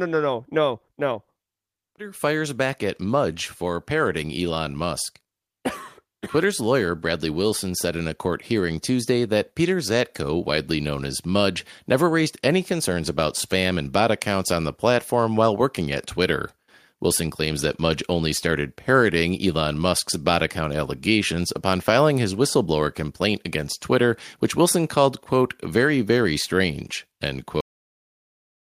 no no no no. Twitter fires back at Mudge for parroting Elon Musk. Twitter's lawyer, Bradley Wilson, said in a court hearing Tuesday that Peter Zatko, widely known as Mudge, never raised any concerns about spam and bot accounts on the platform while working at Twitter. Wilson claims that Mudge only started parroting Elon Musk's bot account allegations upon filing his whistleblower complaint against Twitter, which Wilson called, quote, very, very strange, end quote.